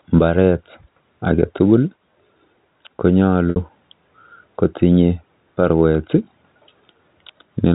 Mbaret age tugul konyolu kotinye baruet ne